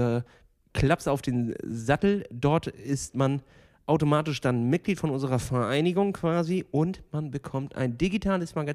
Klaps auf den Sattel. Dort ist man automatisch dann Mitglied von unserer Vereinigung quasi und man bekommt ein digitales